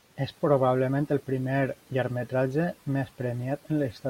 És probablement el primer llargmetratge més premiat en la